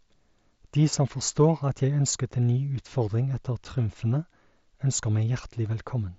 De som forstår at jeg ønsket en ny utfordring etter triumfene, ønsker meg hjertelig velkommen.